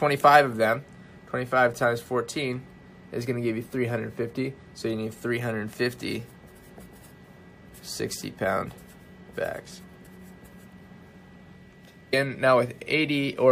25 of them, 25 times 14 is going to give you 350. So you need 350 60 pound bags. again, now with 80 or